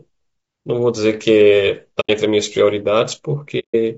não vou dizer que está entre as minhas prioridades, porque